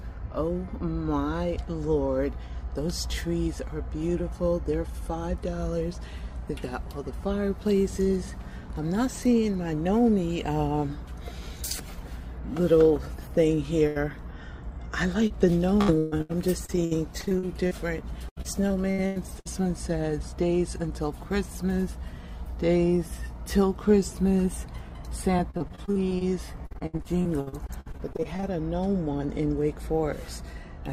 Oh my lord, those trees are beautiful. They're $5. They've got all the fireplaces. I'm not seeing my Nomi um, little thing here. I like the gnome and I'm just seeing two different snowmans. This one says days until Christmas, days till Christmas, Santa please, and jingle but they had a gnome one in Wake Forest. I